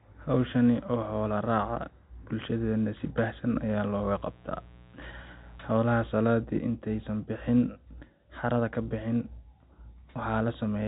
Hawshani oo xoola raaca ,bulshadeena si baahsan ayaa looga qabtaa ,xoolaha saladii inteey san bixin xarada ka bixin ,waxaa la sameyaa